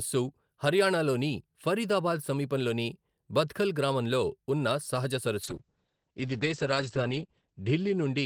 సరస్సు హర్యానా లోని ఫరీదాబాద్ సమీపంలోని బద్ఖల్ గ్రామంలో ఉన్న సహజ సరస్సు, ఇది దేశ రాజధాని ఢిల్లీ నుండి